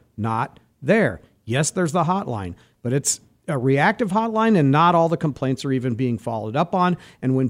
not there. Yes, there's the hotline, but it's a reactive hotline, and not all the complaints are even being followed up on. And when